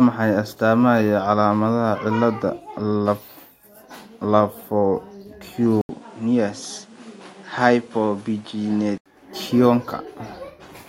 maxay astamaha iyo calaamadaha cilada lafo-cutaneous hypopigmentationka?